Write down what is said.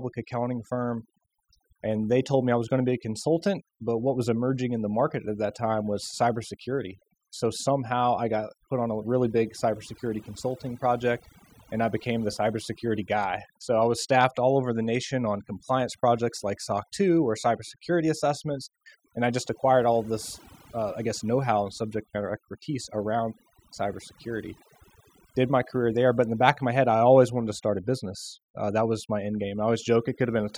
accounting firm and they told me i was going to be a consultant but what was emerging in the market at that time was cybersecurity so somehow I got put on a really big cybersecurity consulting project and I became the cybersecurity guy. So I was staffed all over the nation on compliance projects like SOC 2 or cybersecurity assessments. And I just acquired all of this, uh, I guess, know how and subject matter expertise around cybersecurity. Did my career there, but in the back of my head, I always wanted to start a business. Uh, that was my end game. I always joke it could have been a